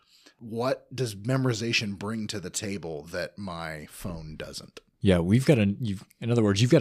what does memorization bring to the table that my phone doesn't? Yeah, we've got to. You've, in other words, you've got